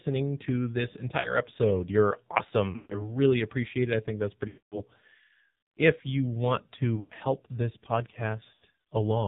listening to this entire episode. You're awesome. really appreciate it. I think that's pretty cool. If you want to help this podcast along